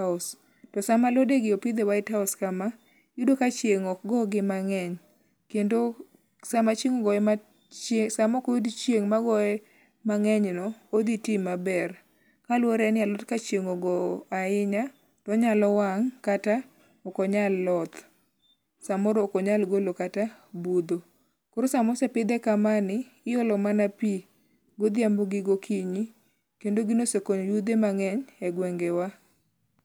To sama alode gi opidhe whitehouse kama iyudo ka chieng' ok go gi mang'eny. Kendo sama chieng' ogoye sama ok oyud chieng' ma goye mang'eny no, odhi ti maber. Kaluore ni alot ka chieng' ogo ahinya to onyalo wang' kata ok onyal loth. Samoro ok onyal golo kata budho. Koro samosepidhe kamae ni, iolo mana pi godhiambo gi gokinyi kendo gino osekonyo yudhe mang'eny e gwenge wa.